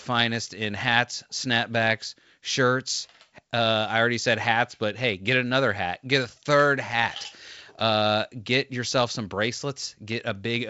finest in hats, snapbacks, shirts, uh, I already said hats, but hey, get another hat, get a third hat uh, get yourself some bracelets, get a Big